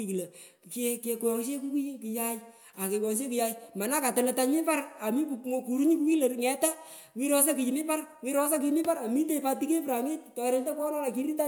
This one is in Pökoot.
klo kekwoghsheo kukuyu kayai akekwoghsheo kuyai mana katulu tanyu par ami kuru kurungi lo ngeta wi rosa kuyu mi par mitenyi pat tuke puranyeti torel tokwogho nona kiru tany